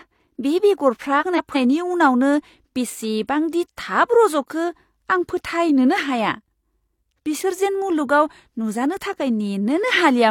बे बेगरफ्रा फोनायनि उनावनो बिसिबांदि थाब रज'खो आं फोथायनोनो हाया। बिसोर जेन मुलुगाव नुजानो थाखाय नेनोनो हालियामोन!